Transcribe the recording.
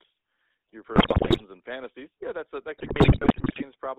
your personal whims and fantasies, yeah, that's a, that can be that can be seen as